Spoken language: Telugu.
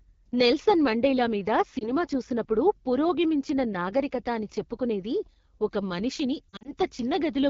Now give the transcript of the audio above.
నెల్సన్ మండేలా మీద సినిమా చూసినప్పుడు పురోగమించిన నాగరికత అని చెప్పుకునేది ఒక మనిషిని అంత చిన్న గదిలో